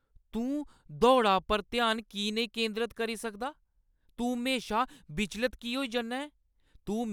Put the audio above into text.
तूं दौड़ा पर ध्यान की नेईं केंद्रत करी सकदा? तूं म्हेशा विचलत होई जन्ना ऐं। तूं